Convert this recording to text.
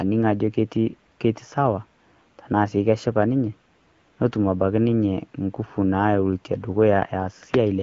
aning ajo keti sawa tanaa sii keshipa ninye notum abaki ninye nguvu nalotie dukuya eaz siai